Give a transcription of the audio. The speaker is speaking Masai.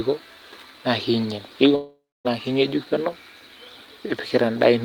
naa kinyal, keyiou nakingejuk penyo amuu kitobiraa endaa